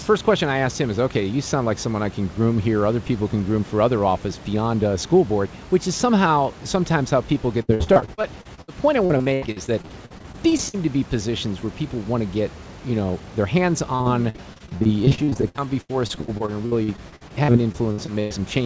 first question I asked him is, okay, you sound like someone I can groom here. Other people can groom for other office beyond a school board, which is somehow sometimes how people get their start. But the point I want to make is that these seem to be positions where people want to get you know their hands on the issues that come before a school board and really have an influence and make some changes.